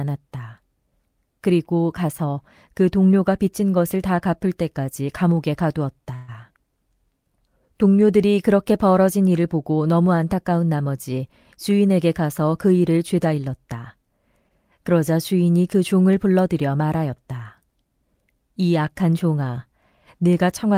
않았다. 그리고 가서 그 동료가 빚진 것을 다 갚을 때까지 감옥에 가두었다. 동료들이 그렇게 벌어진 일을 보고 너무 안타까운 나머지 주인에게 가서 그 일을 죄다 일렀다. 그러자 주인이 그 종을 불러들여 말하였다. 이 악한 종아, 네가